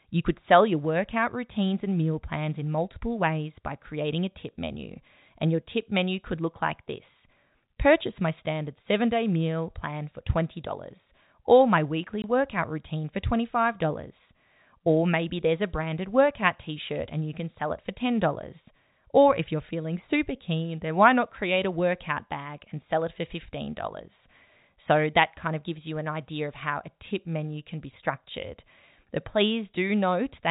You could sell your workout routines and meal plans in multiple ways by creating a tip menu. And your tip menu could look like this Purchase my standard seven day meal plan for $20, or my weekly workout routine for $25. Or maybe there's a branded workout t shirt and you can sell it for $10 or if you're feeling super keen, then why not create a workout bag and sell it for $15? So that kind of gives you an idea of how a tip menu can be structured. But please do note that